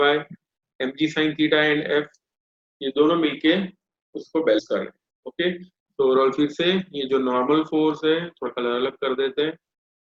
bye M ji sine theta and F ये दोनों मिलके उसको बैलेंस कर रहे ओके तो ओवरऑल फिर से ये जो नॉर्मल फोर्स है थोड़ा कलर अलग कर देते हैं